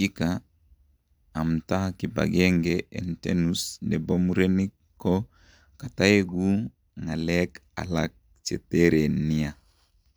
amtaa kipagenge en tenus nebo murenik ko kitaekuu ng'akeek alaak chetereen nia.